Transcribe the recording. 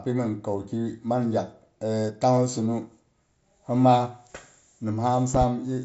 pi hin kauki man gyak tang ohsin nu hin ma nimsa am sa